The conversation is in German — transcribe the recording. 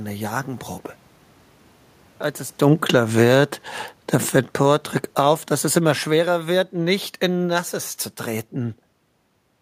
eine Jagenprobe. Als es dunkler wird, da fällt Patrick auf, dass es immer schwerer wird, nicht in Nasses zu treten.